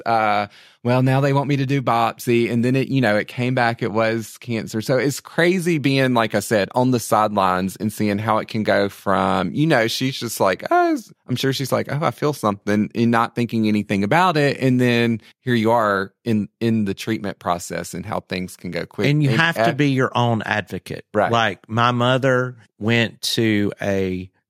uh, well, now they want me to do biopsy. And then it, you know, it came back, it was cancer. So it's crazy being, like I said, on the sidelines and seeing how it can go from, you know, she's just like, oh, I'm sure she's like, oh, I feel something and not thinking anything about it. And then here you are in, in the treatment process and how things can go quick. And you and have to be your own advocate. Right. Like my mother went to a,